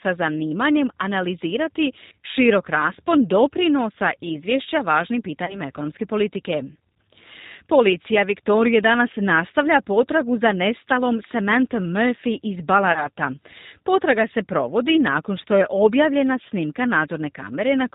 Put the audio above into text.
sa zanimanjem analizirati širok raspon doprinosa izvješća važnim pitanjima ekonomske politike. Policija Viktorije danas nastavlja potragu za nestalom Samantha Murphy iz Balarata. Potraga se provodi nakon što je objavljena snimka nadzorne kamere na